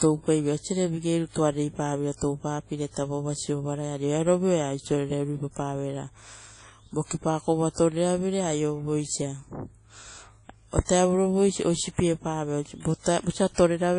toupaiveira vova sovaraia ari oearovu oea oisore airo ra vokipakova toreavere aioveisa. O taevurovu vutarovu oisi, oisi piepaveira vosia toreravere